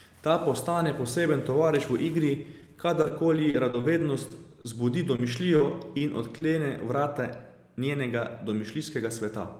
Ta postane poseben tovariš v igri, kadarkoli ji radovednost zbudi domišljijo in odklene vrata njenega domišljijskega sveta.